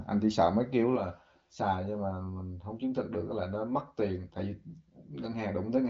Anh thì sợ mấy kiểu là xài nhưng mà mình không chứng thực được là nó mất tiền tại vì ngân hàng đụng tới ngân